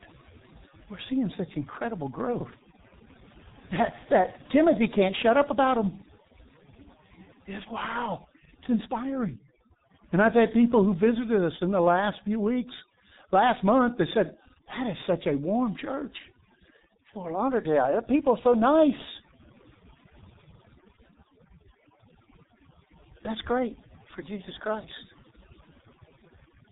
we're seeing such incredible growth that, that Timothy can't shut up about them. It's wow, it's inspiring. And I've had people who visited us in the last few weeks, last month, they said, That is such a warm church. Fort Lauderdale, people are so nice. That's great for Jesus Christ.